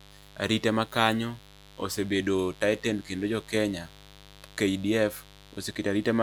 arita makano osebed tightened kendo jokenya KDF oseketo arita